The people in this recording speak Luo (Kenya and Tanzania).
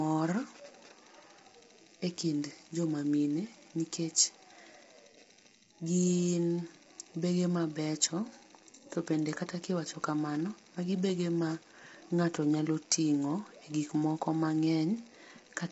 mor e kind jo ma mine nikech gin bege ma becho to bende kata ki iwacho kamano magi bege ma ng'ato nya ting'o e gik moko mang'eny kata